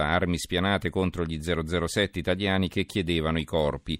armi spianate contro gli 007 italiani che chiedevano i corpi.